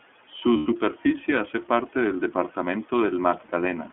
Su superficie hace parte del departamento del Magdalena.